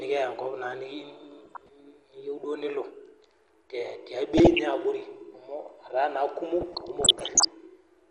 niyieu duo nilo te bei yabori amu etaa naa kumok